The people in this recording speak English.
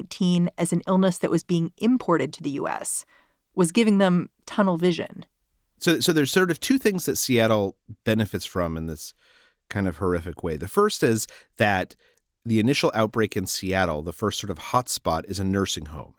as an illness that was being imported to the US was giving them tunnel vision. So, so there's sort of two things that Seattle benefits from in this kind of horrific way. The first is that the initial outbreak in Seattle, the first sort of hotspot is a nursing home.